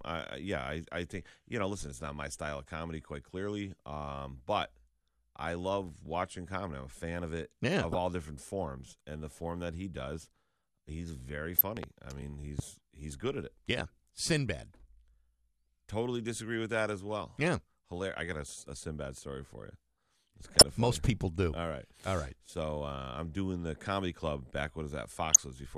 uh, yeah, I, I think you know. Listen, it's not my style of comedy, quite clearly, um, but I love watching comedy. I'm a fan of it yeah. of all different forms, and the form that he does, he's very funny. I mean, he's he's good at it. Yeah, Sinbad. Totally disagree with that as well. Yeah, hilarious. I got a, a Sinbad story for you. It's kind of funny. most people do. All right, all right. So uh, I'm doing the comedy club back. What is that? Foxes before